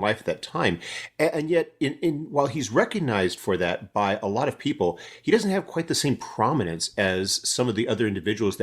life at that time. And, and yet, in, in, while he's recognized for that by a lot of people, he doesn't have quite the same prominence as some of the other individuals